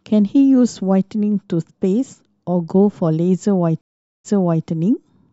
can he use whitening toothpaste or go for laser whitening